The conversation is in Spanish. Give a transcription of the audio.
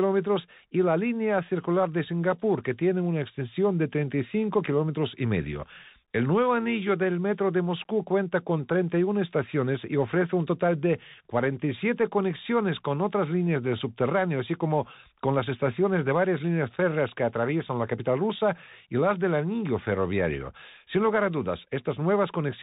kilómetros y la línea circular de Singapur que tiene una extensión de 35 kilómetros y medio. El nuevo anillo del metro de Moscú cuenta con 31 estaciones y ofrece un total de 47 conexiones con otras líneas del subterráneo, así como con las estaciones de varias líneas férreas que atraviesan la capital rusa y las del anillo ferroviario. Sin lugar a dudas, estas nuevas conexiones